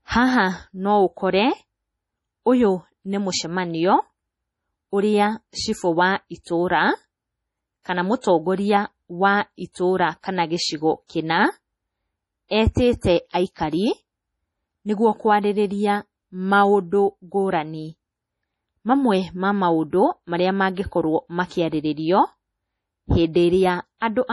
Haha no ũkore ũyũ nĩ mũcemanio ũrĩa cibũ wa itũra kana mũtongoria wa itũra kana gĩcigo kĩna, etĩte aikari nĩguo kwarĩrĩria maũndũ ngũrani. Mamwe ma maũndũ marĩa mangĩkorwo makĩarĩrĩrio hĩndĩ ĩrĩa andũ